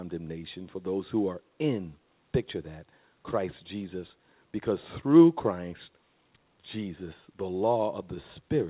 condemnation for those who are in, picture that, Christ Jesus, because through Christ Jesus, the law of the Spirit